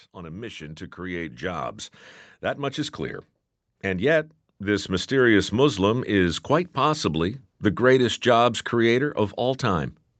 on a mission to create jobs. That much is clear. And yet, this mysterious Muslim is quite possibly the greatest jobs creator of all time.